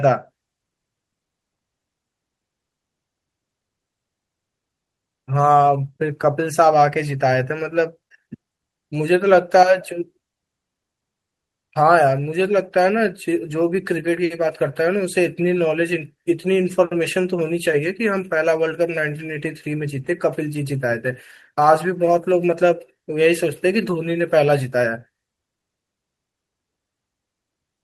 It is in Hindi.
था हाँ फिर कपिल साहब आके जिताए थे मतलब मुझे तो लगता है जो हाँ यार मुझे तो लगता है ना जे- जो भी क्रिकेट की बात करता है ना उसे इतनी नॉलेज इतनी इन्फॉर्मेशन तो होनी चाहिए कि हम पहला वर्ल्ड कप 1983 में जीते कपिल जी जिताए थे आज भी बहुत लोग मतलब यही सोचते हैं कि धोनी ने पहला जिताया है।